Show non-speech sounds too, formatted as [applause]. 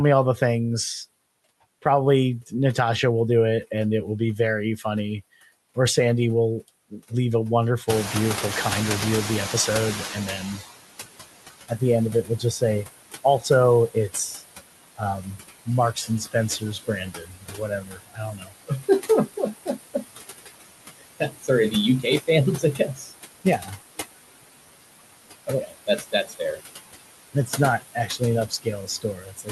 me all the things. Probably Natasha will do it and it will be very funny. Or Sandy will leave a wonderful, beautiful, kind review of the episode. And then at the end of it, we'll just say, also, it's um, Marks and Spencer's Brandon or whatever. I don't know. That's [laughs] sorry, the UK fans, I guess. Yeah. Okay, well, that's that's fair. It's not actually an upscale store. That's like a